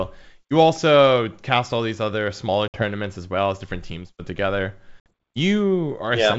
You also cast all these other smaller tournaments as well as different teams put together. You are yeah.